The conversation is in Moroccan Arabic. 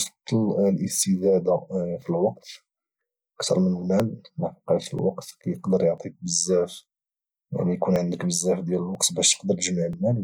كنفضل الاستزاده بالوقت اكثر من المال لحقاش لحقاش الوقت كيعطيك بزاف يكون عندك بزاف ديال الوقت باش تقدر تجمع المال